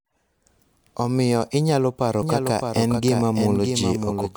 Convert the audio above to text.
Omiyo inyalo paro kaka en gima mulo ji oko